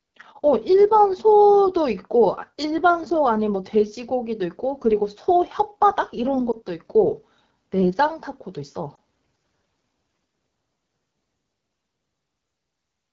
어, 일반 소도 있고, 일반 소 아니 뭐 돼지고기도 있고, 그리고 소 혓바닥 이런 것도 있고, 내장 타코도 있어.